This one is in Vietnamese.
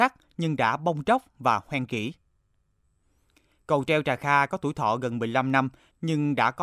sắt nhưng đã bong tróc và hoen kỹ. Cầu treo Trà Kha có tuổi thọ gần 15 năm nhưng đã có